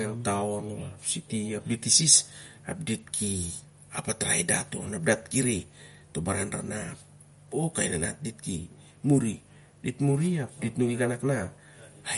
on ep taon, ep siti ap dit isis ap dit ki apatarai dat oningan to baran. Lar na, o, kai nanat dit ki muri, dit muri ap dit nuki kanak na,